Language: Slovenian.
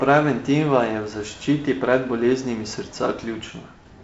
preventiva je v zaščiti pred boleznimi srca ključna.